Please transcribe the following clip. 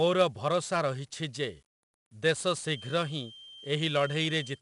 ମୋର ଭରସା ରହିଛି ଯେ, ଦେଶ ଶୀଘ୍ର ହିଁ ଏହି ଳଢ଼େଇରେ